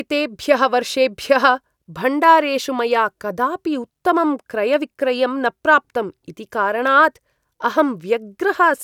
एतेभ्यः वर्षेभ्यः भण्डारेषु मया कदापि उत्तमं क्रयविक्रयं न प्राप्तम् इति कारणात् अहं व्यग्रः अस्मि,